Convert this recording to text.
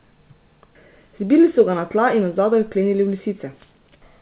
Zbili so ga na tla in od zadaj vklenili v lisice.